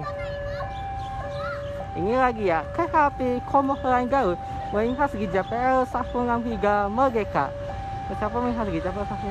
ini lagi ya KHP Komohran Garut main khas di JPL Sahungan hingga mereka Terus apa nih harga apa vaksinnya